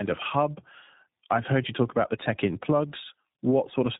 of hub? I've heard you talk about the tech in plugs. What sort of